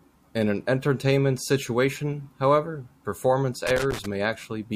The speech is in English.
In an entertainment situation, however, performance errors may actually be